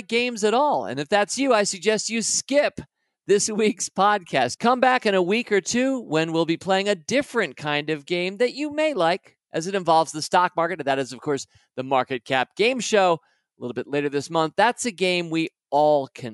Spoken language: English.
games at all. And if that's you, I suggest you skip this week's podcast. Come back in a week or two when we'll be playing a different kind of game that you may like as it involves the stock market. And that is, of course, the Market Cap Game Show a little bit later this month. That's a game we all can